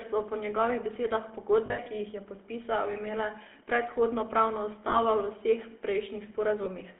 so po njegovih besedah pogodbe, ki jih je podpisal, imele predhodno pravno osnovo v vseh prejšnjih sporazumih.